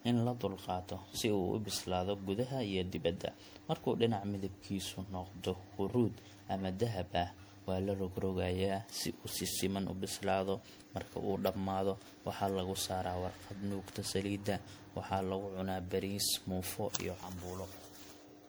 in la dulqaato si uu u bislaado gudaha iyo dibadda. Markuu dhinac midabkiisu noqdo huruud ama dahab ah, waa la rogrogayaa si uu si siman u bislaado. Marka uu dhammaado, waxaa lagu saaraa warqad nuugta saliidda. Waxaa lagu cunaa bariis, muufo ama cambuulo.